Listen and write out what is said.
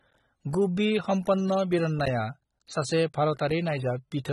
गुब्बी हम्पन्ना वीरन्नाया सासे भारतारि नायजाब बिथोन